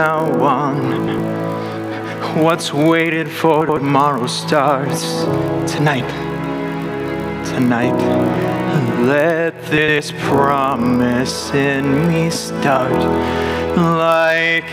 now on, what's waited for tomorrow starts tonight tonight. Let this promise in me start like